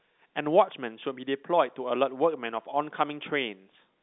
and watchmen should be deployed to alert workmen of oncoming trains